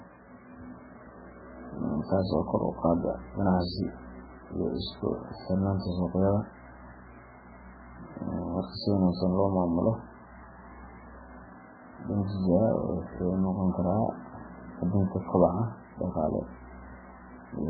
taas oo kor u qaadda ganacsiga iyo isku xirnaanta suuqyada. Marka si wanaagsan loo maamulo, bangigu wuxuu noqon karaa xudunta kobaca dhaqaale iyo